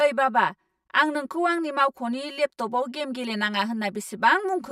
ओइ बाबा, आं नोंखौ आंनि मावख'नि लेपटपआव गेम गेलेनाङा होनना बेसेबां बुंखो?